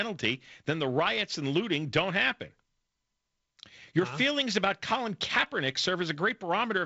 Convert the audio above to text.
penalty, then the riots and looting don't happen. Your uh-huh. feelings about Colin Kaepernick serve as a great barometer of